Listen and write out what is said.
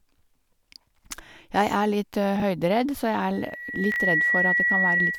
Jeg er litt høyderedd, så jeg er le litt rett for at det kan være litt